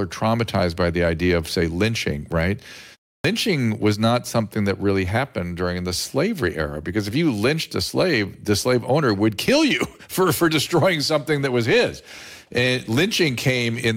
are traumatized by the idea of say lynching, right? lynching was not something that really happened during the slavery era because if you lynched a slave the slave owner would kill you for, for destroying something that was his and lynching came in